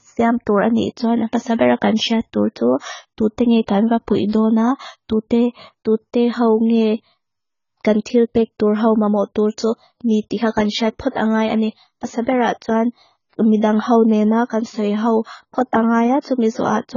siam tur ani i tsuan. A fasabera kan siat tur tu, tute nge kanva puido na, tute hau nge kan tīlpek tur hau mamo tur tu. Mī tiha kan siat pot angay ani, fasabera tsuan umidang hau nena, kan soi hau, pot angaya, tumiso a